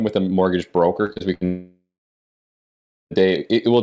with a mortgage broker because we can day, it, it will